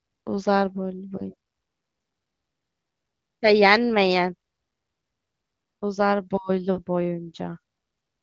Uzar boylu boyunca. Yenmeyen. Uzar boylu boyunca.